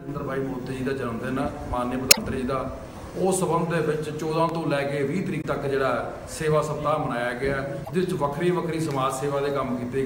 ਮਹਿੰਦਰ ਭਾਈ ਮੋਦੀ ਜੀ ਦਾ ਜਨਮ ਦਿਨ ਹੈ ਮਾਨਯ ਪ੍ਰਧਾਨ ਮੰਤਰੀ ਜੀ ਦਾ ਉਸ ਸਬੰਧ ਦੇ ਵਿੱਚ 14 ਤੋਂ ਲੈ ਕੇ 20 ਤਰੀਕ ਤੱਕ ਜਿਹੜਾ ਸੇਵਾ ਸਪਤਾਹ ਮਨਾਇਆ ਗਿਆ ਜਿਸ ਵਿੱਚ ਵੱਖਰੀ ਵੱਖਰੀ ਸਮਾਜ ਸੇਵਾ ਦੇ ਕੰਮ ਕੀਤੇ